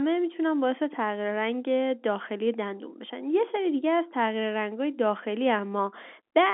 میتونن باعث تغییر رنگ داخلی دندون بشن یه سری دیگه از تغییر های داخلی اما بعد